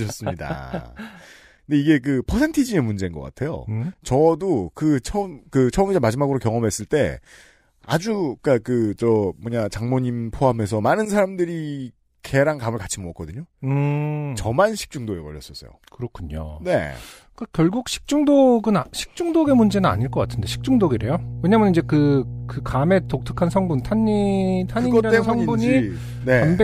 않으셨습니다. 근데 이게 그 퍼센티지의 문제인 것 같아요. 음? 저도 그 처음 그 처음이자 마지막으로 경험했을 때 아주 그니까 그 저 뭐냐 장모님 포함해서 많은 사람들이 개랑 감을 같이 먹었거든요. 음. 저만 식중독에 걸렸었어요. 그렇군요. 네. 그 결국 식중독은 아, 식중독의 문제는 아닐 것 같은데 식중독이래요. 왜냐면 이제 그 그 감의 독특한 성분 탄닌 탄닌이라는 성분이 네.